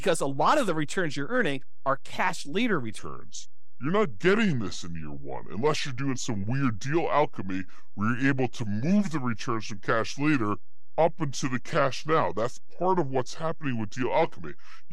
because a lot of the returns you're earning are cash later returns. You're not getting this in year one unless you're doing some weird deal alchemy where you're able to move the returns from cash later up into the cash now. That's part of what's happening with deal alchemy.